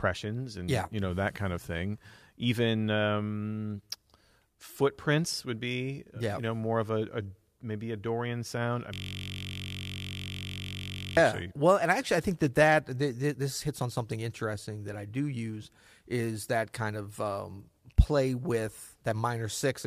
impressions and yeah. you know that kind of thing even um, footprints would be uh, yeah. you know more of a, a, maybe a dorian sound i yeah actually. well and actually i think that that th- th- this hits on something interesting that i do use is that kind of um, play with that minor six,